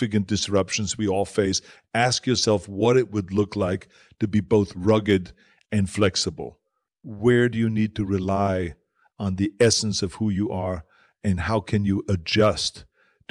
disruptions we all face, ask yourself what it would look like to be both rugged and flexible. Where do you need to rely on the essence of who you are and how can you adjust